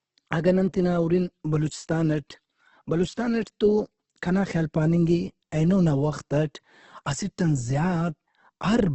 اگر نن تینا ہرن بلوچستان اٹ تو کنا خیال پاننگ اے اینوناوخت اٹ اسٹ ان زیات ہر